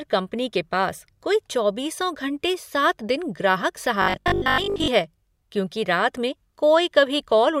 company के पास कोई चौबीसों घंटे सात दिन ग्राहक सहायता लाइन भी है क्योंकि रात में कोई कभी कॉल